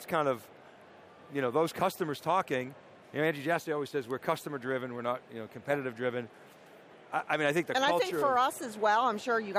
kind of, you know, those customers talking, you know, Andy Jassy always says we're customer driven, we're not you know, competitive driven. I, I mean, I think the and culture- And I think for us as well, I'm sure you